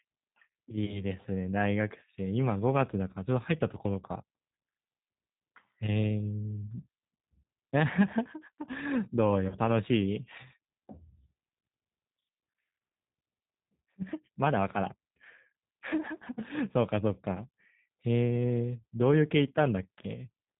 いですね、大学生。今5月だから、ちょうど入ったところか。えー。どうよ、楽しいまだわからん。そうか、そうか。えー、どういう系行ったんだっけ